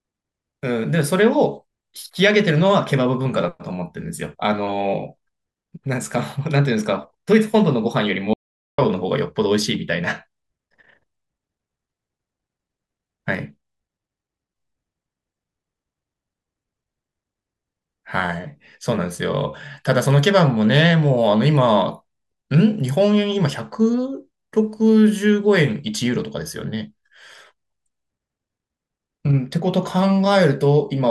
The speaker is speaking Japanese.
うん、で、それを引き上げてるのはケバブ文化だと思ってるんですよ。あの、なんですか、なんていうんですか、ドイツ本土のご飯よりもバブの方がよっぽど美味しいみたいな。はい。はい。そうなんですよ。ただそのケバブもね、もうあの今、ん日本円今165円1ユーロとかですよね。うん、ってこと考えると、今